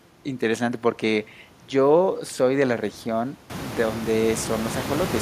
interesante porque yo soy de la región de donde son los ajolotes.